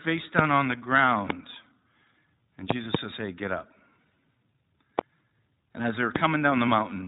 face down on the ground. And Jesus says, Hey, get up. And as they were coming down the mountain,